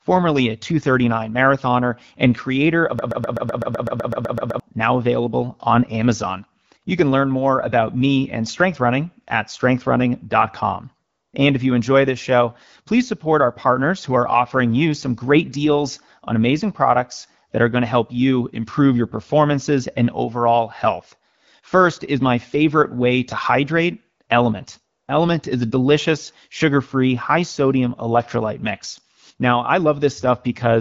formerly a 239 marathoner, and creator of now available on Amazon. You can learn more about me and strength running at strengthrunning.com. And if you enjoy this show, please support our partners who are offering you some great deals on amazing products that are going to help you improve your performances and overall health. First is my favorite way to hydrate LMNT. LMNT is a delicious, sugar free, high sodium electrolyte mix. Now, I love this stuff because